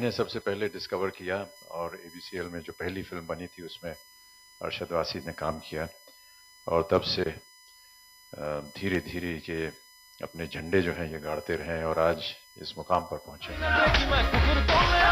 इन्हें सबसे पहले डिस्कवर किया और एबीसीएल में जो पहली फिल्म बनी थी उसमें अर्शद वासी ने काम किया और तब से धीरे धीरे के अपने झंडे जो हैं ये गाड़ते रहे और आज इस मुकाम पर पहुंचे